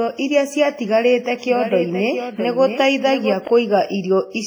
iria ciatigarĩte kĩondo-inĩ nĩ gũteithagia kũiga irio